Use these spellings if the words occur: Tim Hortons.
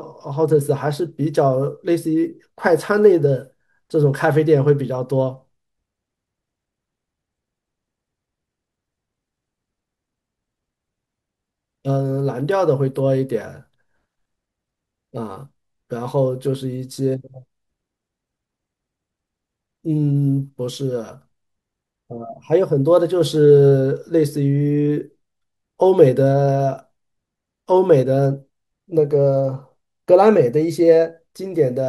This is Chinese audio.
r t e n s 还是比较类似于快餐类的这种咖啡店会比较多，嗯，蓝调的会多一点。啊，然后就是一些，嗯，不是，还有很多的，就是类似于欧美的、欧美的那个格莱美的一些经典